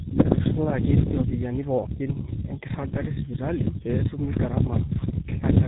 eitushulaki iropiyiani pooki enkiragata esipitali pee etumi garama enkiragata